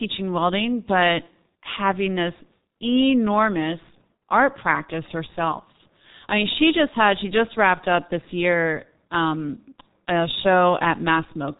teaching welding, but having this enormous art practice herself. I mean, she just had, she just wrapped up this year um, a show at MASS MoCA